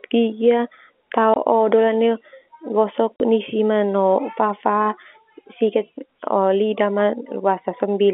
gigi tao odol gosok nisi no fafa sika o lida ma basa sona